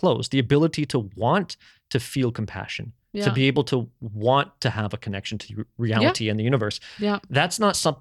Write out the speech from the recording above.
closed the ability to want to feel compassion to be able to want to have a connection to reality yeah. and the universe. Yeah. That's not something